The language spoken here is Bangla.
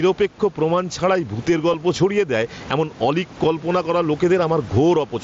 নিরপেক্ষ প্রমাণ ছাড়াই ভূতের গল্প ছড়িয়ে দেয় এমন অলীক কল্পনা করা লোকেদের আমার ঘোর